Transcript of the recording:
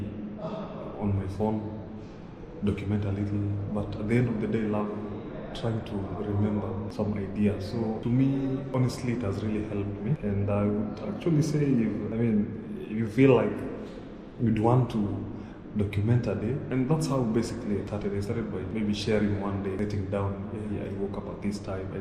uh, on my phone, document a little, but at the end of the day, I love trying to remember some ideas. So to me, honestly, it has really helped me. And I would actually say, if, I mean, if you feel like you'd want to documentary and that's how basically it started. I started by maybe sharing one day, sitting down, hey, I woke up at this time, I